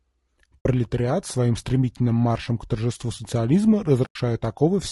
Пролетариат своим стремительным маршем к торжеству социализма разрушает оковы